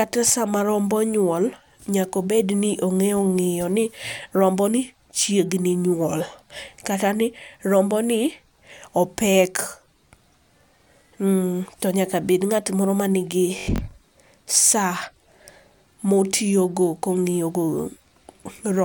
kata sama rombo nyuol, nyaka obed ni ong'eyo ng'iyo ni rombo ni chiegni nyuol kata ni romboni opek mm to nyaka bed ng'at mro man gi saa motiyogo ka ong'iyogo